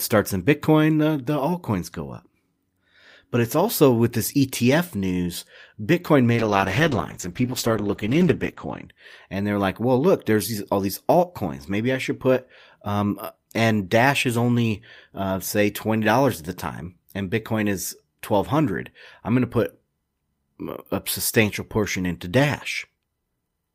starts in Bitcoin, the, the altcoins go up. But it's also with this ETF news, Bitcoin made a lot of headlines and people started looking into Bitcoin and they're like, well, look, there's these, all these altcoins. Maybe I should put, um, and Dash is only, uh, say $20 at the time and Bitcoin is 1200. I'm going to put a substantial portion into Dash.